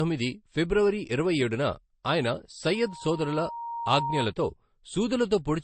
పంతొమ్మిది ఫిబ్రవరి ఇరవై ఏడున ఆయన సయ్యద్ సోదరుల ఆజ్ఞలతో సూదులతో పొడిచి